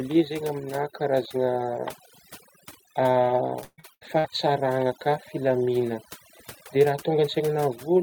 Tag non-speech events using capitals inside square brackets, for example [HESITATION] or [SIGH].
bleu zegny aminah karazagna [HESITATION] fahatsaragna ka filamigna, de raha tonga an-tsaignanah